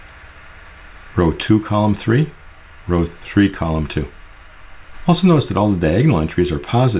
Row 2, column 3, row 3, column 2. Also notice that all the diagonal entries are positive